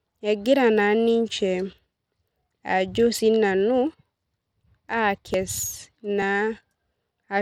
egira na ninche ajo na sinanu akes